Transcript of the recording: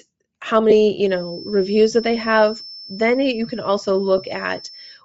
how many, you know, reviews that they have then you can also look at